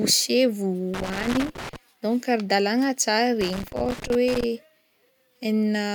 boucher vao hoanigny donc ara-dalàgna tsara regny fô ohatra hoe henanà